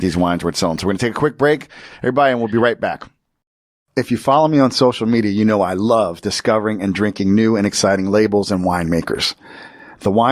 these wines were selling. So we're going to take a quick break, everybody, and we'll be right back. If you follow me on social media, you know I love discovering and drinking new and exciting labels and winemakers. The Wine